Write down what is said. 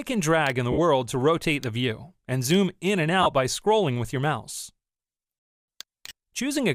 and drag in the world to rotate the view, and zoom in and out by scrolling with your mouse. Choosing a